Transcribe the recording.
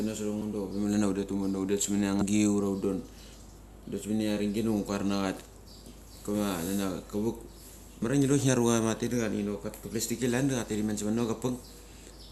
nasorango dok pe malania hundet tumono hundet simini, angama aringi ura hundonel. Hundet simini aringi da ngu kurnachi ia kama klania kavak mamar ngi lu kisnia arucha katet dichinok katet ka plasticki klan da katet imano savano kapak